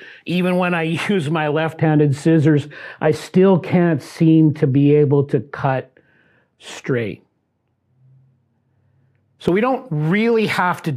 even when I use my left handed scissors, I still can't seem to be able to cut straight. So we don't really have to